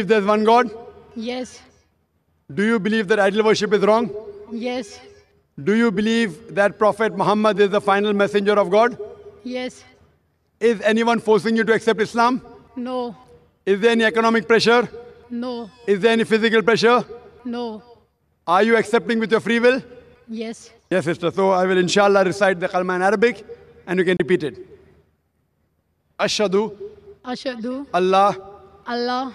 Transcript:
there's one God? Yes. Do you believe that idol worship is wrong? Yes. Do you believe that Prophet Muhammad is the final messenger of God? Yes. Is anyone forcing you to accept Islam? No. Is there any economic pressure? No. Is there any physical pressure? No. Are you accepting with your free will? Yes. Yes, sister. So I will inshallah recite the kalma in Arabic and you can repeat it. Ashadu. Ashadu. Allah. Allah,